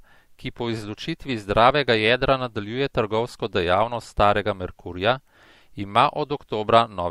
ki po izločitvi zdravega jedra nadaljuje trgovsko dejavnost starega Merkurja, ima od oktobra